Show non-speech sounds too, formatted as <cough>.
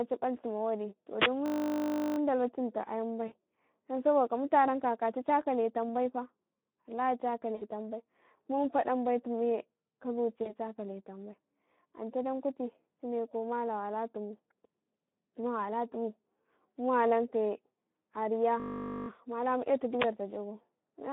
ci balti ma waɗi to dumu mu dala canta ayan bai dan saboka mu tyaranka akaci cha kale tyam bai fa <unintelligible> cha kala tam bai hmu fedan baitum ye cha kala tam bai ance dan kuti chine ko mala walatumu, mala walatumu mu walan ka a riga mala mu etu diberta jagau mu